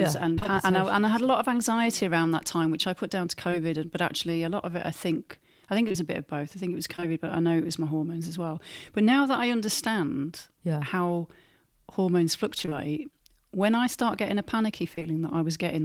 yeah, and, palpitations. Pa- and, I, and I had a lot of anxiety around that time, which I put down to COVID. But actually, a lot of it, I think, I think it was a bit of both. I think it was COVID, but I know it was my hormones as well. But now that I understand yeah. how hormones fluctuate, when I start getting a panicky feeling that I was getting